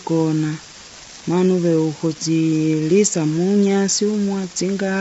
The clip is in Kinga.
pusikona, maana uve uhusi- lisa munyasi umwatsingalye.